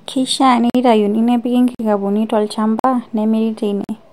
Keishaa neitayuni nepiki nkikapuni tolchamba, nemiri teine.